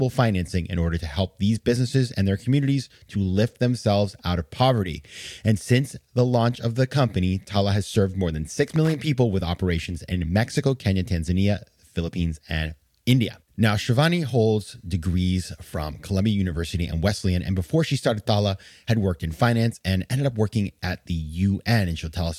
financing in order to help these businesses and their communities to lift themselves out of poverty. And since the launch of the company, Tala has served more than 6 million people with operations in Mexico, Kenya, Tanzania, Philippines, and India. Now, Shivani holds degrees from Columbia University and Wesleyan, and before she started Tala, had worked in finance and ended up working at the UN. And she'll tell us